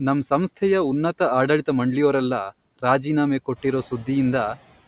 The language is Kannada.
ನಮ್ ಸಂಸ್ಥೆಯ ಉನ್ನತ ಆಡಳಿತ ಮಂಡ್ಳಿಯೋರೆಲ್ಲ ರಾಜೀನಾಮೆ ಕೊಟ್ಟಿರೋ ಸುದ್ದಿಯಿಂದ